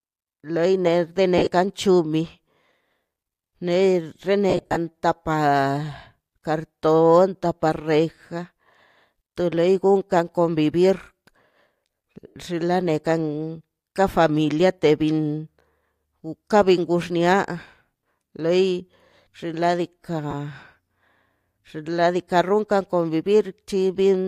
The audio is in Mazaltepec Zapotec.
leide ner nekan chumi ner rene kan tapa karton tapa reja to lei gon ka convivir xnelekan ka familia te bin ukan bix wnia lei xinladika xinladika rrun ka convivir